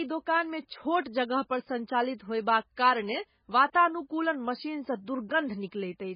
दोकानमे छोट जगहपर सञ्चालित होयबाक कारणे वातानुकूलन मशीनसँ दुर्गन्ध निकलैत